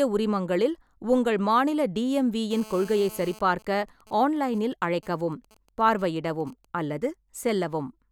உரிமங்களில் உங்கள் மாநில டிஎம்வி இன் கொள்கையைச் சரிபார்க்க ஆன்லைனில் அழைக்கவும், பார்வையிடவும் அல்லது செல்லவும்.